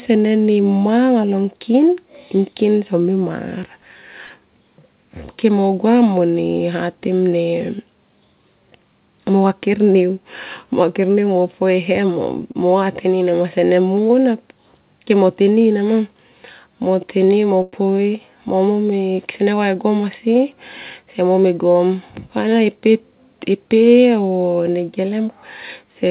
sene nima alo ngkin, ngkin so me mar ke mo gua mone hatim ne mo vakir kemo teni nama mo teni mo poi mo mom e kesene vae gom asi se mom e gom o kainanga e pe o negelem se